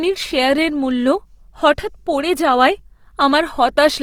শেয়ারের মূল্য হঠাৎ পড়ে যাওয়ায় আমার হতাশ